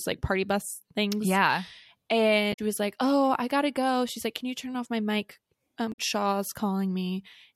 like party bus things yeah and she was like oh i gotta go she's like can you turn off my mic um, shah's calling me